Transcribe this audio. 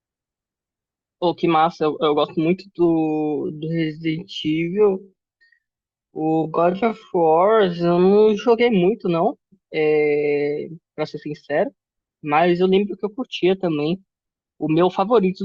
oh, que massa, eu, eu gosto muito do, do Resident Evil. O God of War, eu não joguei muito, não, é, pra ser sincero, mas eu lembro que eu curtia também. O meu favorito